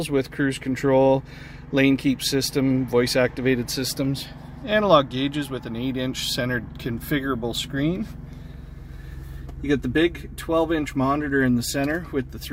with cruise control, lane keep system, voice activated systems analog gauges with an 8-inch centered configurable screen. You got the big 12-inch monitor in the center with the